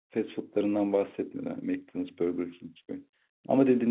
fast foodlarından bahsetmiyorum. Yani McDonald's, Burger King gibi. Ama dediğin